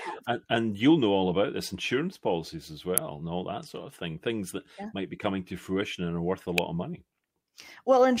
have. And, and, you'll know all about this insurance policies as well and all that sort of thing, things that yeah. might be coming to fruition and are worth a lot of money. Well,